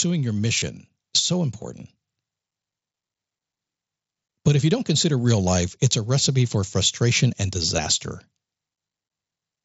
pursuing your mission. So important. But if you don't consider real life, it's a recipe for frustration and disaster.